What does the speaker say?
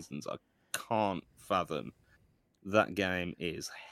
reasons I can't fathom. That game is